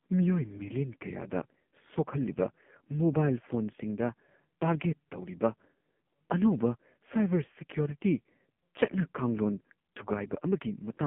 ꯃꯤꯑꯣꯏ ꯃꯤꯂꯤꯌꯟ ꯀꯌꯥꯗ ꯁꯣꯛꯍꯜꯂꯤꯕ ꯃꯣꯕꯥꯏꯜ ꯐꯣꯟꯁꯤꯡꯗ ꯇꯥꯔꯒꯦꯠ ꯇꯧꯔꯤꯕ ꯑꯅꯧꯕ ꯁꯥꯏꯕꯔ ꯁꯤꯀ꯭ꯌꯣꯔꯤꯇꯤ ꯆꯠꯅ ꯀꯥꯡꯂꯣꯟ ꯊꯨꯒꯥꯏꯕ ꯑꯃꯒꯤ